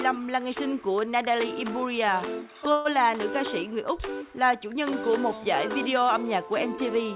là ngày sinh của Natalie Imbruglia. Cô là nữ ca sĩ người Úc, là chủ nhân của một giải video âm nhạc của MTV,